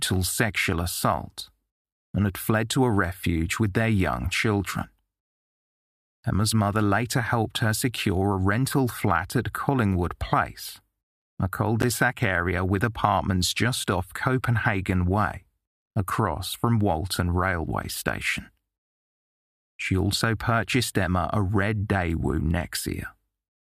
sexual assault and had fled to a refuge with their young children. Emma's mother later helped her secure a rental flat at Collingwood Place, a cul-de-sac area with apartments just off Copenhagen Way, across from Walton Railway Station. She also purchased Emma a red Daewoo Nexia.